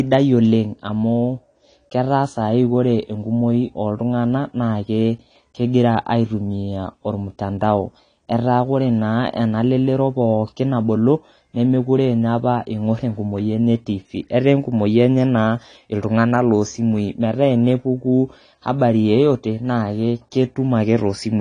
sidai oleng' amu ketaa saai kore enkumoi oltung'anak, naake kegira aitumia ormutandao. Etaa kore naa ena lelero pooki nabulu nemekure inye ing'or enkumoi enye Tv. Etaa enkumoi enye iltung'anak loo simui metaa enepuku habari yeyote, naa ketum ake too simui